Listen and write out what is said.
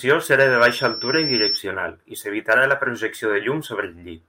serà de baixa altura i direccional, i s'evitarà la projecció de llum sobre el llit.